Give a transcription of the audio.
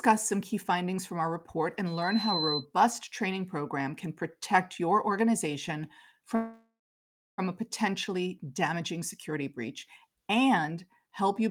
discuss some key findings from our report and learn how a robust training program can protect your organization from a potentially damaging security breach and help you